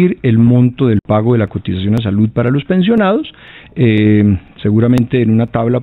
el monto del pago de la cotización a salud para los pensionados, eh, seguramente en una tabla